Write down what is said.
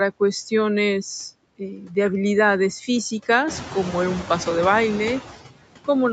cuestiones eh, de habilidades físicas, como en un paso de baile, como